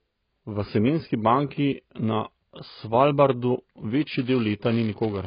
V semenski banki na Svalbardu večji del leta ni nikogar.